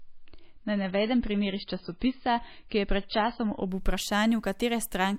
Naj navedem primer iz časopisa, ki je pred časom ob vprašanju, katere stranke